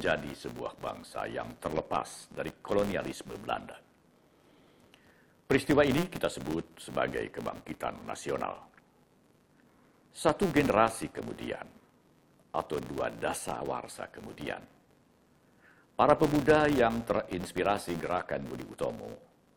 menjadi sebuah bangsa yang terlepas dari kolonialisme Belanda. Peristiwa ini kita sebut sebagai kebangkitan nasional. Satu generasi kemudian, atau dua dasawarsa kemudian, para pemuda yang terinspirasi gerakan Budi Utomo